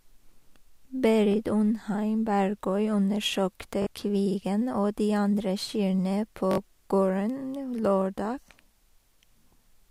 Berit Undheim Bergøy undersøkte kvigen og de andre kyrne på gården lørdag.